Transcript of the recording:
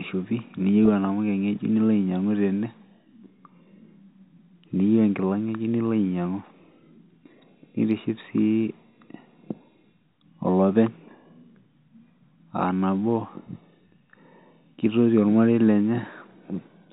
naishopo. ninye inyiang'i tene, teniyieu enkila ngejuk nilo ainyiangu. nitiship sii olopeny, aa nabo. kitoti olmarei lenye.